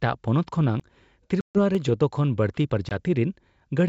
ᱮᱴᱟᱜ ᱯᱚᱱᱚᱛ ᱠᱷᱚᱱᱟᱜ ᱛᱨᱤᱯᱩᱨᱟ ᱨᱮ ᱡᱷᱚᱛᱚᱠᱷᱚᱱ ᱵᱟᱹᱲᱛᱤ ᱯᱨᱚᱡᱟᱛᱤ ᱨᱮᱱ